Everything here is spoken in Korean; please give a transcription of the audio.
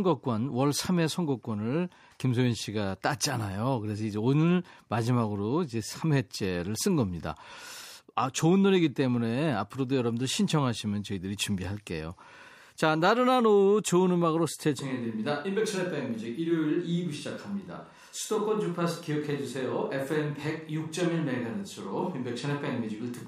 선곡권, 월 3회 선곡권을 김소연 씨가 땄잖아요. 그래서 이제 오늘 마지막으로 이제 3회째를 쓴 겁니다. 아, 좋은 노래이기 때문에 앞으로도 여러분들 신청하시면 저희들이 준비할게요. 자, 나른한 오후 좋은 음악으로 스트레칭 해드립니다. 인백션의 백뮤직 일요일 2부 시작합니다. 수도권 주파수 기억해 주세요. FM 106.1MHz로 인백션의 백뮤직을 듣고